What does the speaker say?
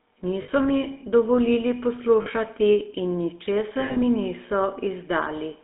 Niso mi dovolili poslušati in ničesar mi niso izdali.